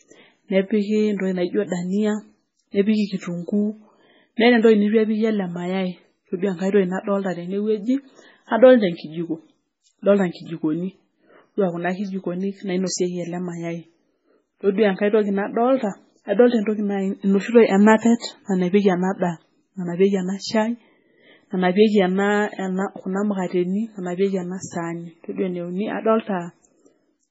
nepiki entoki naijo dania, nepiki kitunguu meeta entoki neitu epiki eele mayai. Toduaa enkae toki nadolta teene wueji adolta enkijiko. Adolta inkijikoni, toduaa kuna kijikoni nainosieki eele mayai. Todaa enkae toki nadolta adolta eng'apet, nanapieki eena daa, nanapieki een ashaai, nanapieki kuna mukateni. Toduaa eneuni adolta